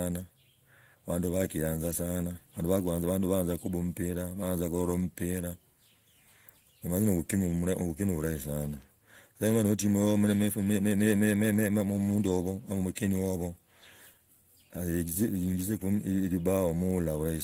sana. Abandu bakiyanza sana. Abandu bayanza okukuba omupira bayanza korora mpira. Omanyi no obukina burahi sana noha netimu yoho meema omundu obi, mukeni woho velizeku libao moola bulahi